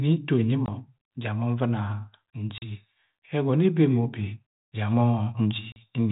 yẹ nto nyi mọ ja mọ invɉna nji. Ẹgọnọ ye ebe ma ube ja mọ nji, nni